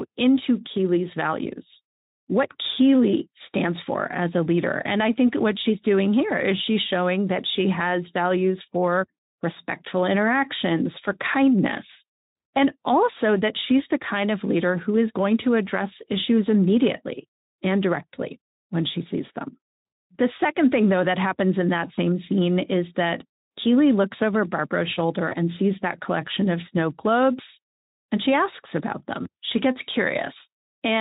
into Keeley's values what Keeley stands for as a leader. And I think what she's doing here is she's showing that she has values for respectful interactions, for kindness, and also that she's the kind of leader who is going to address issues immediately and directly when she sees them. The second thing, though, that happens in that same scene is that Keeley looks over Barbara's shoulder and sees that collection of snow globes, and she asks about them. She gets curious.